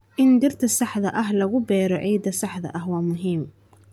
In dhirta saxda ah lagu beero ciidda saxda ah waa muhiim.